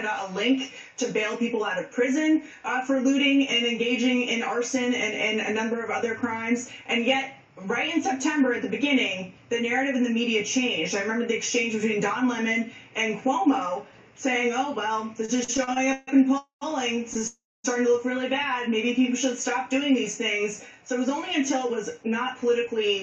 out a link to bail people out of prison uh, for looting and engaging in arson and, and a number of other crimes. And yet right in September at the beginning, the narrative in the media changed. I remember the exchange between Don Lemon and Cuomo saying, oh, well, this is showing up in polling. This is starting to look really bad. Maybe people should stop doing these things. So it was only until it was not politically